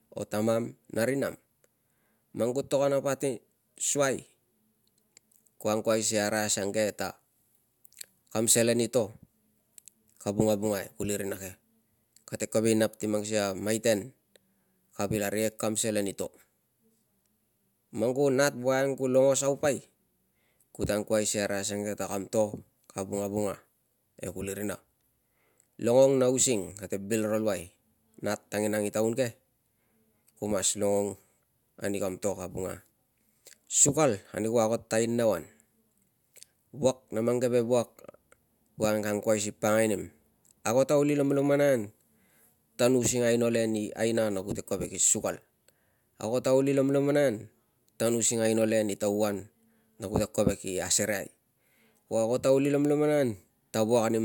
o tamam na ri nam. Man ku tokon a pasin suai ku angkuai si arai asange ta kam selen i to ka vungavunga e kulirina ke, kate kovek i mang sikei a maiten ka vil arikek kam selen i to. Man ku nat woiang ku longong saupai kute angkuai si arai asange ta kam to ka vunga e kulirina. Longong na using kate bil ro luai, nat tanginang i taun ke ku mas longong ani kam to ka vunga. Sukal ani ku ago ta tainau an, wuak na mang keve wuak woiang ka angkuai si pakangai nim, ago ta kuli lomlomonai an tan using aino le ni aina na kute kovek i sukal, ago ta lomlomonai an tan using aino ni tauan na kute kovek i asereai, ku ago ta kuli lomlomonai an ta wuak ani